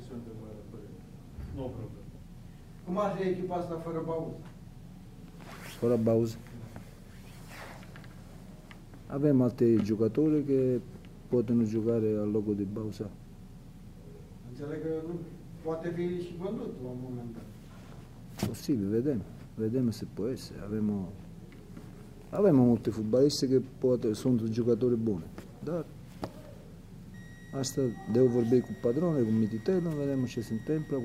eu întrebare acolo. Nu problemă. Cum ar fi echipa asta fără Bauza? Fără Bauza? Avem altri giocatori che possono giocare al loco di Bausa. Înțeleg că nu poate fi și vândut la un moment dat. Possibile, vedremo, vedremo se può essere. Avemo Avem multe fotbaliste care poate sunt jucători buni. dar asta de o vorbi cu padrone, cu nu vedem ce se întâmplă